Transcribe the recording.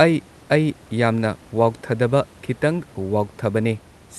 ꯑꯩ ꯑꯩ ꯌꯥꯝꯅ ꯋꯥꯎꯊꯗꯕ ꯈꯤꯇꯪ ꯋꯥꯎꯊꯕꯅꯦ